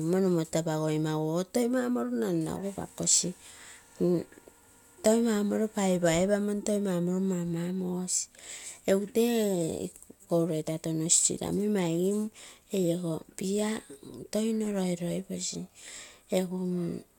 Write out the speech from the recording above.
numo nomoto apagoi magu toi mau morilo nan ragu pakosi egu tee iko ureitoi touno sisiramusi. Maigim ego beer toi nno loiloi posi, egu